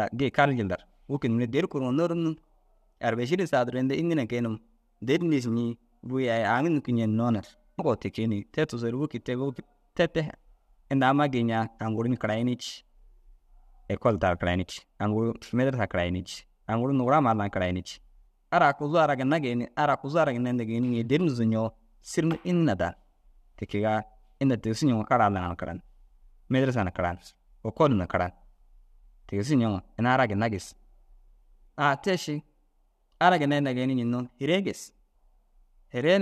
gii kal jillar, wôkid mire dêri kuruuŋo nôrunduŋ. Arba êširin sa duro inda înni na geenum dêri nîsiñii ̧̧buwii yayii aŋ nûki ñennoo na haranirigoo ti kee nii. Te tigisoore wôkid te wôkid tede inda amma gii ñaa aŋ guru na karayinii cii. Ekol tar karayinii cii, aŋ guru mêderesa karayinii cii, aŋ guru nugurama Alla ŋa karayinii cii. Ara akuzuu ara ginna geenii ara akuzuu ara ginna inda geenni ñii dêri nuuzu ñoo sîri înni na danni. Ti kegaa inda tigisu ñeŋoo kara Alla ŋa karan, mêderesa na karan, ekol na karan. Tigisu ñeŋoo ina ara ginna gis, haa te ši ara ginna inda geenii ñênnoo hiriye gis. Hiriye